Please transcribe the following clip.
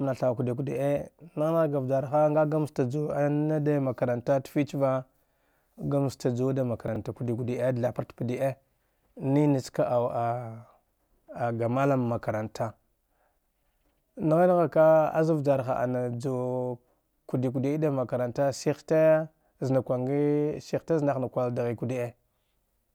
thaɗmaw-thaɗa kode-kode ɗee nagh-nagh ka wujarha nga gam stey jun makaranta dei fitse va, gamstey jum makaranta kodeɗ- kodeɗe da thaprt-p'deɗe ni ne yi ska awu-ga malam makaranta nagh-nagh ka aze-wujarha jawa koɗeɗe ku nek-cen makaranta seke wuza wuyarha ce-ghe wuza daghn-daghn